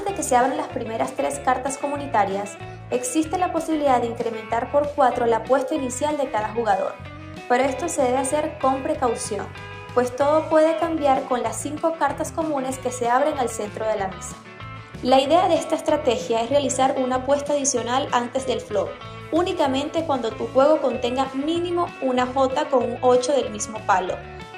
de que se abran las primeras 3 cartas comunitarias, existe la posibilidad de incrementar por 4 la apuesta inicial de cada jugador, pero esto se debe hacer con precaución pues todo puede cambiar con las cinco cartas comunes que se abren al centro de la mesa. La idea de esta estrategia es realizar una apuesta adicional antes del flop, únicamente cuando tu juego contenga mínimo una J con un 8 del mismo palo.